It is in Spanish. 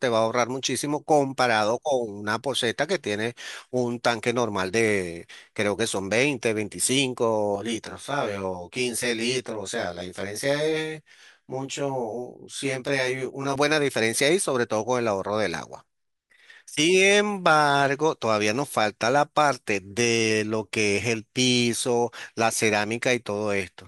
te va a ahorrar muchísimo comparado con una poceta que tiene un tanque normal de, creo que son 20 25 litros, ¿sabes? O 15 litros, o sea, la diferencia es mucho, siempre hay una buena diferencia ahí, sobre todo con el ahorro del agua. Sin embargo, todavía nos falta la parte de lo que es el piso, la cerámica y todo esto.